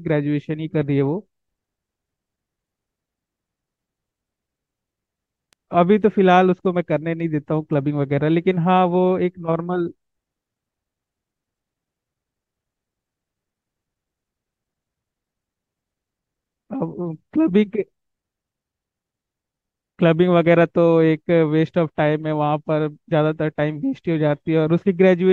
graduation ही कर रही है वो अभी तो फिलहाल उसको मैं करने नहीं देता हूँ क्लबिंग वगैरह लेकिन हाँ वो एक नॉर्मल क्लबिंग क्लबिंग वगैरह तो एक वेस्ट ऑफ टाइम है वहाँ पर ज़्यादातर टाइम वेस्ट ही हो जाती है और उसकी ग्रेजुएशन